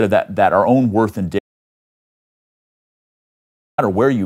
of that that our own worth and matter where you've